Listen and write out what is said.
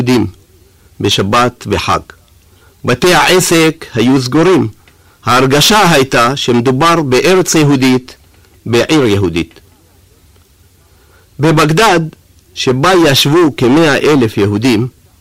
יהודים, בשבת וחג. בתי העסק היו סגורים. ההרגשה הייתה שמדובר בארץ יהודית, בעיר יהודית. בבגדד, שבה ישבו כמאה אלף יהודים,